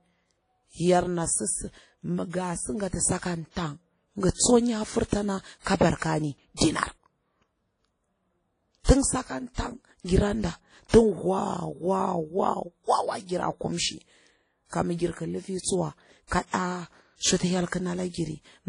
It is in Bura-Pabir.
yar na si, mi nga si gati saka tang gir tso nyafur tsana ka barkani dinar, ting saka tang gia nɗa, tin wha wha wha wa jira kumshi ka mi jir ki lifi tsuwa ka tala suna hyel ntagi